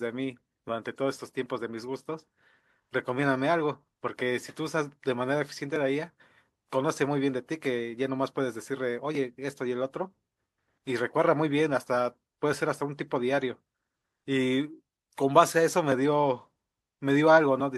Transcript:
de mí durante todos estos tiempos de mis gustos. Recomiéndame algo, porque si tú usas de manera eficiente la IA, conoce muy bien de ti que ya nomás puedes decirle, oye, esto y el otro, y recuerda muy bien, hasta puede ser hasta un tipo diario. Y con base a eso me dio, me dio algo, ¿no?